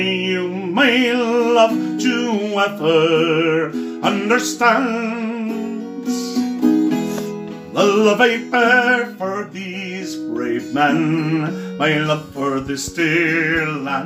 you, my love, to ever understand the love I bear for these brave men, my love for this dear